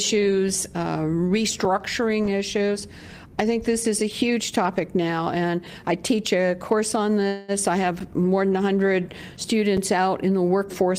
issues, uh, restructuring issues. I think this is a huge topic now, and I teach a course on this. I have more than 100 students out in the workforce